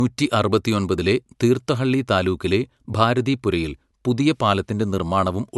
നൂറ്റി അറുപത്തൊമ്പതിലെ തീർത്ഥഹള്ളി താലൂക്കിലെ ഭാരതിപുരയില് പുതിയ പാലത്തിൻ്റെ നിർമ്മാണവും